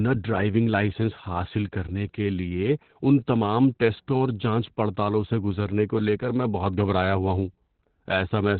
Driving licence حاصل کرنے کے لیے ان تمام ٹیسٹوں اور جانچ پڑتالوں سے گزرنے کو لے کر میں بہت گھبرایا ہوا ہوں۔ ایسا